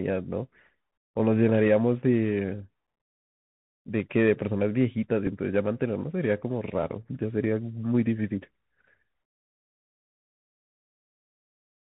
no? O nos llenaríamos de, de que de personas viejitas, y entonces ya mantenerlo sería como raro, ya sería muy difícil.